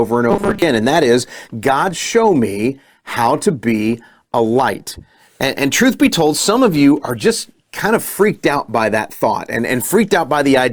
over and over again, and that is God, show me how to be a light. and, and truth be told, some of you are just kind of freaked out by that thought and, and freaked out by the